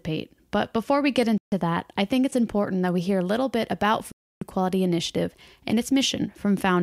But before we get into that, I think it's important that we hear a little bit about Food Equality Initiative and its mission from founder